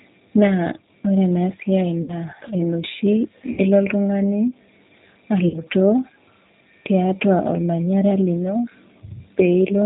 naa ore ena siai naa enoshi nilo oltung'ani alotoo tiatua olmanyara lino peilo